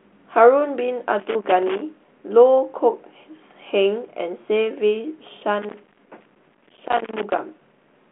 Harun Bin Abdul Ghani Loh Kok Heng and Se Ve Shanmugam